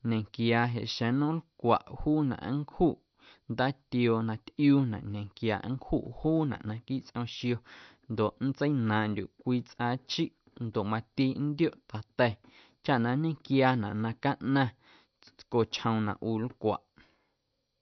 ñenquiaa jeꞌ nnom na nlcwaꞌ juunaꞌ nncjuꞌ ndaatioo na tꞌiuunaꞌ ñenquiaa ncjuꞌ juunaꞌ naquiiꞌ tsꞌom xio ndoꞌ nntseinaaⁿꞌndyuꞌ cwii tsꞌaachiꞌ ndoꞌ mati nntioꞌ ta̱ta̱ chaꞌ na nñenquiaanaꞌ na caꞌnaⁿ tscochjoom na ꞌu nlcwaꞌ.